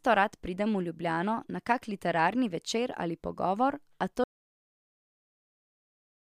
rad pridem v Ljubljano na kak literarni večer ali pogovor, a to